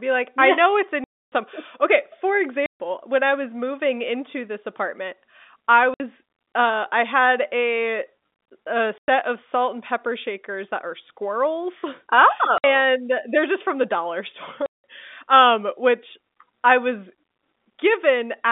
be like, I know it's in some. Okay, for example, when I was moving into this apartment, I was uh I had a a set of salt and pepper shakers that are squirrels. Oh. And they're just from the dollar store. Um which I was given